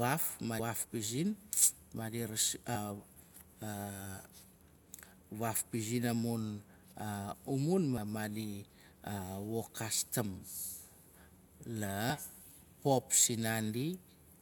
vaaf pizin. Maadi vaaf pizin amun umun ma maadi wok kastam. la pop sin naandi